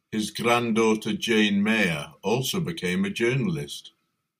His granddaughter Jane Mayer also became a journalist.